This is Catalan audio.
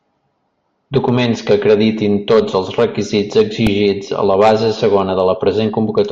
Documents que acreditin tots els requisits exigits a la base segona de la present convocatòria.